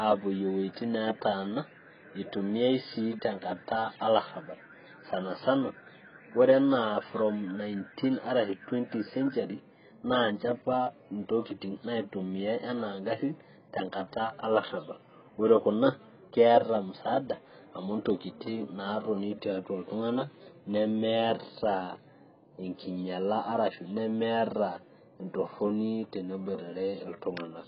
apoyie iwuejitin neetana, itumiae sii tenkata alarrabal sana sana ore enaa from 19 arasi 20 century naa ninche apa intokitin naitumiay enaa ingarrin tenkata alarrabal ore kuna keeta musaada amu intokitin naatoni tiatua iltung'anak nemeeta enkinyiala arashu nemeeta entorroni tenebuitere iltung'anak.